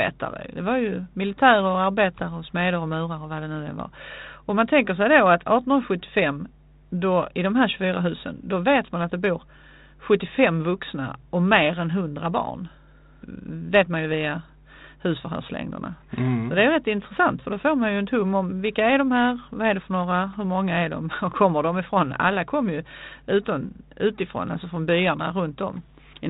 arbetare. Det var ju militärer och arbetare och smeder och murar och vad det nu än var. Och man tänker sig då att 1875 då, i de här 24 husen, då vet man att det bor 75 vuxna och mer än 100 barn. vet man ju via husförhörslängderna. Mm. Så det är rätt intressant för då får man ju en tum om vilka är de här, vad är det för några, hur många är de och kommer de ifrån? Alla kom ju utan, utifrån, alltså från byarna runt om i